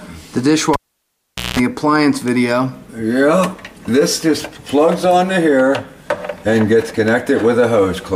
the dishwasher the appliance video. Yeah. This just plugs onto here and gets connected with a hose